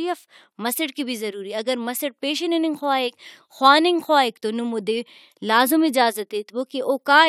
اف مسڑ کہ بھی ضروری اے۔ اگر مسڑ پیشن اِننگ خواہک خواننگ خواہک تو نم اودے لازم اجازت ایتبو کہ او کائے